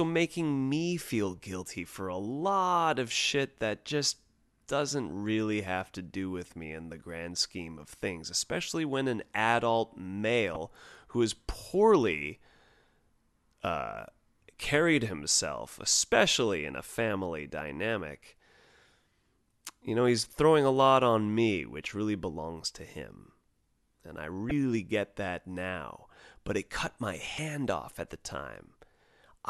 making me feel guilty for a lot of shit that just doesn't really have to do with me in the grand scheme of things, especially when an adult male who is poorly. Uh, carried himself, especially in a family dynamic. You know, he's throwing a lot on me, which really belongs to him. And I really get that now, but it cut my hand off at the time.